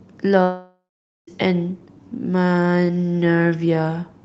Le and Manervia